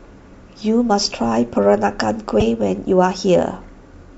you must try Peranakan Kueh when you are here